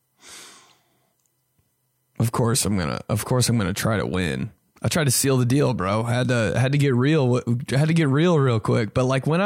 Of course I'm gonna. Of course I'm gonna try to win. I tried to seal the deal, bro. Had to had to get real. Had to get real real quick. But like when